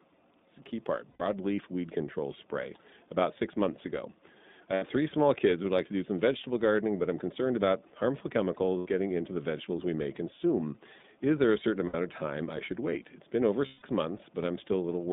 It's the key part broadleaf weed control spray about six months ago. I three small kids who would like to do some vegetable gardening, but I'm concerned about harmful chemicals getting into the vegetables we may consume. Is there a certain amount of time I should wait? It's been over six months, but I'm still a little